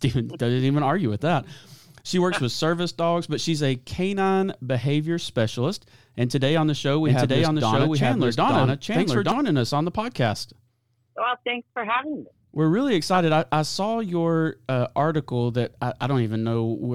Stephen doesn't even argue with that. She works with service dogs, but she's a canine behavior specialist. And today on the show, we have Miss Donna Chandler. Donna, thanks for joining us on the podcast. Well, thanks for having me. We're really excited. I, I saw your uh, article that I, I, don't even know where